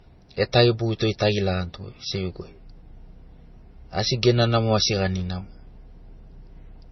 etagi bogito goi etagi lagani to goi seviguai asi gena namo asi gani namo